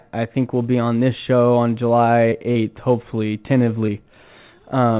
I think will be on this show on July eighth, hopefully, tentatively. Um,